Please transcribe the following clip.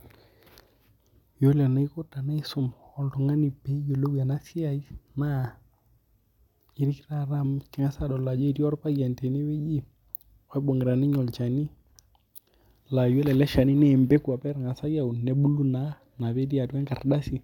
yiolo enaiko tenaisum oltung'ani peyiolou ena siai naa ipik taata amu king'as adol ajo etii orpayian tenewueji oibung'ita ninye olchani laa yiolo ele shani naa empeku apa etang'asaki aun nebulu naa ina petii atua enkardasi